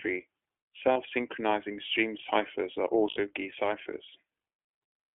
self-synchronizing stream ciphers are autokey ciphers.